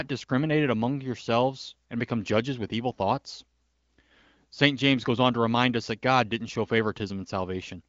discriminated among yourselves and become judges with evil thoughts? St. James goes on to remind us that God didn't show favoritism in salvation.